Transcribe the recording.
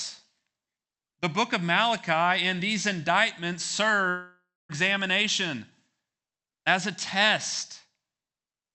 the book of Malachi and these indictments serve examination, as a test